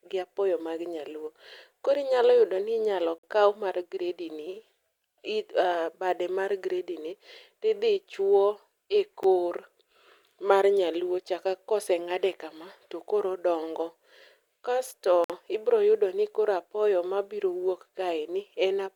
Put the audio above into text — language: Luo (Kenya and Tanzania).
gi apoyo mag nyaluo, koro inyalo yudoni inyalo kaw mar gredini, bade mar gredini, tidhi chuwo e kor mar nyaluocha koseng'ade kama tokoro odongo. Kasto ibiro yudo ni koro apoyo mabiro wuok kaeni en